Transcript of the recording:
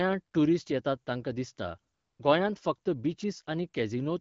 गोंयांत टुरिस्ट येतात तांकां दिसता, गोंयांत फक्त बिचीस आनी कॅझिनोच